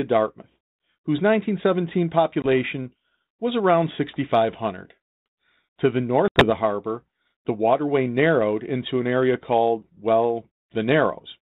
of Dartmouth, whose 1917 population was around 6,500. To the north the harbor, the waterway narrowed into an area called, well, the Narrows.